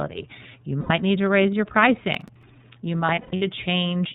you might need to raise your pricing. You might need to change